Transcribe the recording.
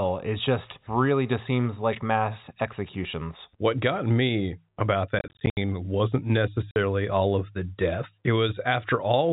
It just really just seems like mass executions. What got me about that scene wasn't necessarily all of the death. It was after all